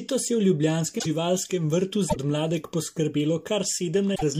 Letos je v ljubljanskem živalskem vrtu podmladek poskrbelo kar sedemnajst